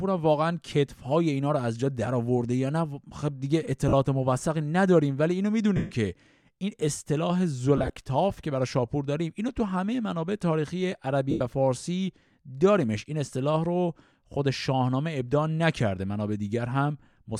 واقعا های اینا رو از جا درآورده یا نه خب دیگه اطلاعات موثقی نداریم ولی اینو میدونیم که این اصطلاح زلکتاف که برای شاپور داریم اینو تو همه منابع تاریخی عربی و فارسی داریمش این اصطلاح رو خود شاهنامه ابدان نکرده منابع دیگر هم